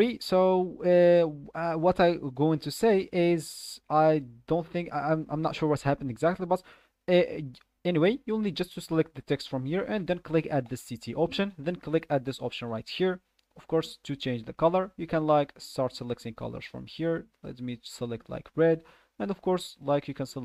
so uh, uh, what i'm going to say is i don't think i'm, I'm not sure what's happened exactly but uh, anyway you'll need just to select the text from here and then click add the ct option then click add this option right here of course to change the color you can like start selecting colors from here let me select like red and of course like you can